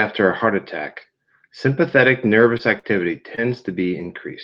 after a heart attack, sympathetic nervous activity tends to be increased.